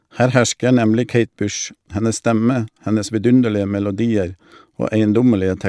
Her hersker nemlig Kate Bush, hennes stemme, hennes vidunderlige melodier og eiendommelige